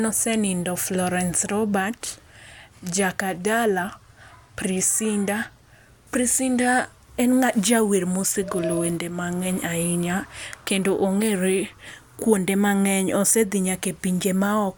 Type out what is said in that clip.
osenindo Florence Robert, Jakadala ,Prince indah. Prince indah en jawer mosegolo wende mangeny ahinya kendo ongere kuonde mangeny. Osedhi nyaka e pinje maoko,